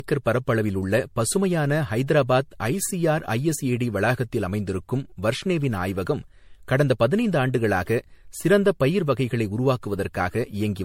acre பரப்பளவில் உள்ள பசுமையான ஹைதராபாத் ஐசிஆர்ஐஎஸ்ஏடி வளாகத்தில் அமைந்திருக்கும் வர்ஷ்னேவின் ஆய்வகம், கடந்த பதினைந்து ஆண்டுகளாக சிறந்த பயிர் வகைகளை உருவாக்குவதற்காக இயங்கி